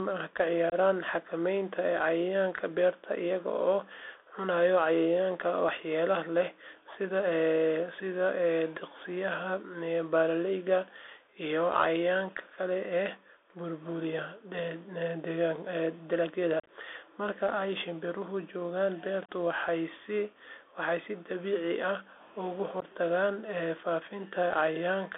ah ka ciyaaraan xakamaynta cayayaanka beerta iyaga oo cuna cayayaanka waxyeellada leh sida diqsiyaasha, balalleyda, iyo cayayaanka kale ee burburiya dalagyada. Marka ay shinbiruhu joogaan beerta, waxay si dabiici ah uga hortagaan faafidda cayayaanka